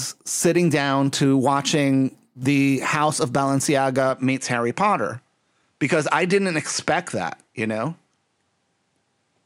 sitting down to watching the House of Balenciaga meets Harry Potter, because I didn't expect that, you know.